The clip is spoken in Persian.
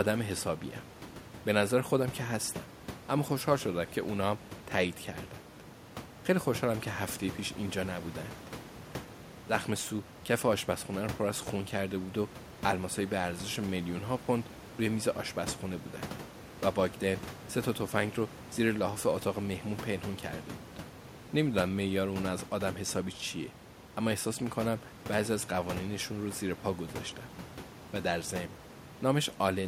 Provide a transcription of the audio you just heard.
آدم حسابیم. به نظر خودم که هستم. اما خوشحال شدم که اونام هم تایید کردند. خیلی خوشحالم که هفته پیش اینجا نبودند. زخم سو کف آشپزخونه رو پر از خون کرده بود و الماسای به ارزش میلیون ها پوند روی میز آشپزخونه بودند و باگدن سه تا تفنگ رو زیر لحاف اتاق مهمون پنهون کرده بود. نمیدونم معیار اون از آدم حسابی چیه اما احساس میکنم بعضی از قوانینشون رو زیر پا گذاشتم و در ضمن نامش آلنه